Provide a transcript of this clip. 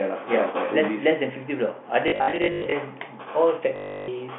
ya less less than fifty block other other than that all factories